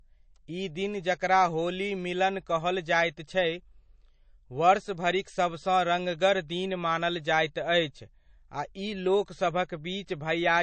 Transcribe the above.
दिन जकरा होली मिलन कहल जाइत छै, वर्ष भरिक सबसँ रङगर दिन मानल जाइत अछि आ ई लोकसभक बीच भैआरी